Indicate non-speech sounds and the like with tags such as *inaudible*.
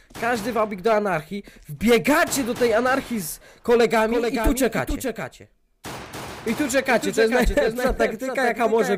Każdy wabik do anarchii. Wbiegacie do tej anarchii z kolegami i tu czekacie. I tu czekacie, to jest *laughs* najlepsza taktyka jaka może